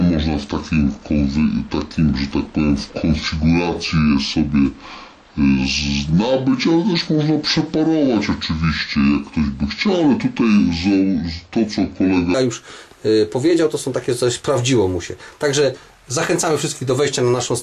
można w takim, takim że tak powiem, w konfiguracji je sobie y, nabyć, ale też można przeparować oczywiście, jak ktoś by chciał, ale tutaj to, co kolega już y, powiedział, to są takie, co sprawdziło mu się. Także Zachęcamy wszystkich do wejścia na naszą